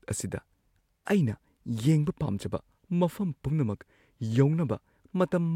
ꯑꯁꯤꯗ ꯑꯩꯅ ꯌꯦꯡꯕ ꯄꯥꯝꯖꯕ ꯃꯐꯝ ꯄꯨꯝꯅꯃꯛ ꯌꯧꯅꯕ ꯃꯇꯝ